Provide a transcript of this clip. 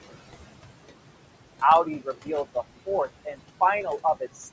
Audi revealed the fourth and final of its